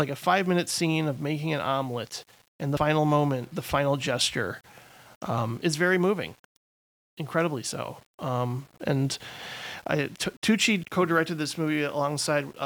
like a five minute scene of making an omelet, and the final moment, the final gesture, um, is very moving, incredibly so. Um, and I, T- Tucci co-directed this movie alongside